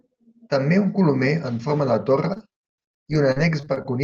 També un colomer en forma de torre, i un annex per